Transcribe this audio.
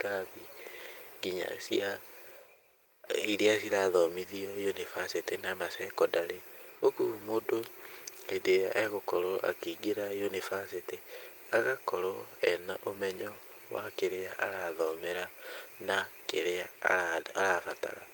irathi nginya irathi cia, iria irathomithio yunivasĩtĩ na masekondarĩ , ũgwo mũndũ hĩndĩ ĩrĩa agũkorwo akĩingĩra yunivasĩtĩ , agakorwo ena ũmenyo wa kĩrĩa arathomera, na kĩrĩa arabatara.